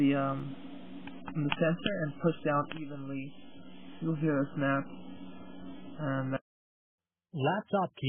the um, from the center and push down evenly. You'll hear a snap. And